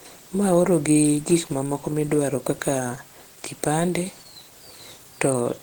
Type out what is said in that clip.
maoro gi gik mamoko midwaro kaka kipande to